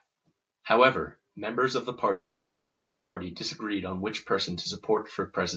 However, members of the party disagreed on which person to support for president.